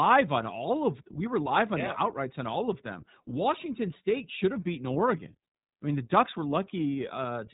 live on all of we were live on yeah. the outrights on all of them. Washington State should have beaten Oregon. I mean, the Ducks were lucky uh, to